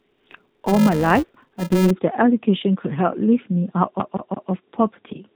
all my life I believed that education could help lift me out of poverty